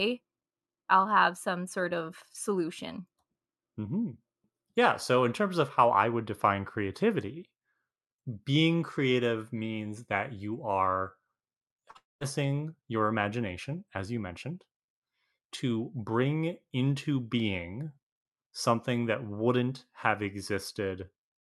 day, I'll have some sort of solution. Mm-hmm. Yeah. So, in terms of how I would define creativity, being creative means that you are harnessing your imagination, as you mentioned, to bring into being something that wouldn't have existed